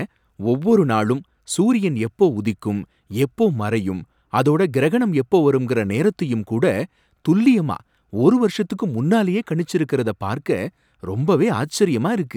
ஒவ்வொருநாளும் சூரியன் எப்போ உதிக்கும், எப்போ மறையும் அதோட கிரகணம் எப்போ வருங்கற நேரத்தையும் கூட துல்லியமா ஒரு வருஷத்துக்கு முன்னாலயே கணிச்சிருக்கிறத பார்க்க ரொம்பவே ஆச்சரியமா இருக்கு.